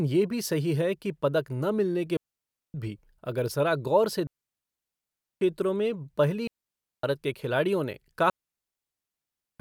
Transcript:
ये भी सही है कि पदक न मिलने के भी अगर ज़रा ग़ौर से क्षेत्रों में पहली भारत के खिलाड़ियों ने काफी